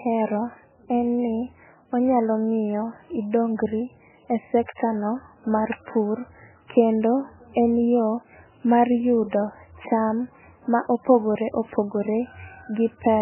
ahero en ni onyalo miyo idongri e sector no mar pur kendo en yoo mar yudo cham ma opogore opogore gi